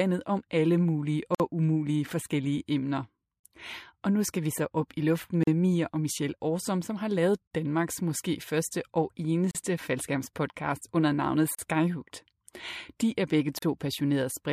landet om alle mulige og umulige forskellige emner. Og nu skal vi så op i luften med Mia og Michelle Årsom, som har lavet Danmarks måske første og eneste faldskærmspodcast under navnet Skyhoot. De er begge to passionerede